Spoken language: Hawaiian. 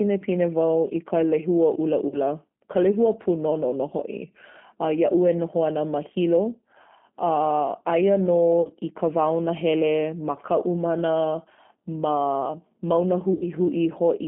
pinepine wau i ka lehua ʻulaʻula, ka lehua pūnono nō hoʻi, a iaʻu e noho ana ma Hilo. A, aia nō i ka wao nahele ma Kaʻūmana, ma Mauna Huʻihuʻi hoʻi,